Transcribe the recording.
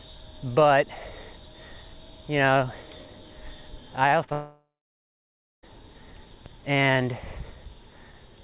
but you know I also and if